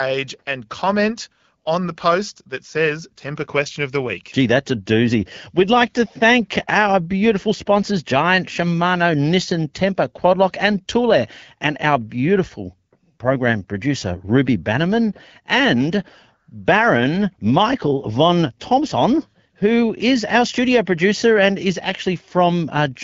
page, and comment on the post that says temper question of the week. Gee, that's a doozy. We'd like to thank our beautiful sponsors, Giant, Shimano, Nissan, Temper, Quadlock, and Thule, and our beautiful program producer, Ruby Bannerman, and Baron Michael von Thompson who is our studio producer and is actually from uh,